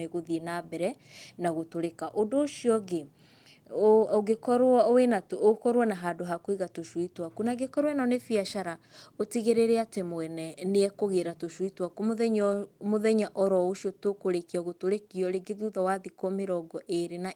megũthiĩ nambere na gũtũrĩka. Ũndũ ũcio ũngĩ, ũngĩkorwo ũkorwo na handũ ha kũiga tũcui twaku. Na angĩkorwo ĩno nĩ biacara, ũtigĩrĩre atĩ mwene nĩ ekũgĩra tũcui twaku mũthenya oro ũcio tũkũrĩkia gũtũrĩkio, rĩngĩ thutha wa thikũ mĩrongo ĩrĩ na